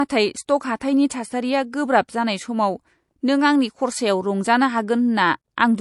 नाथाय स्ट'क हाथाइनि थासारिया गोब्राब जानाय समाव नों आंनि खर्सायाव रंजानो हागोन होन्ना आं